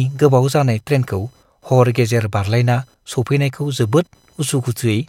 गोबाव जानाय ट्रेनखौ हर गेजेर बारलायना सौफैनायखौ जोबोद उसु-खुथुयै